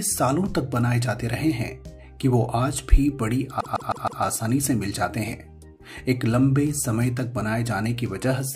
सालों तक बनाए जाते रहे हैं कि वो आज भी बड़ी आसानी से मिल जाते हैं एक लंबे समय तक बनाए जाने की वजह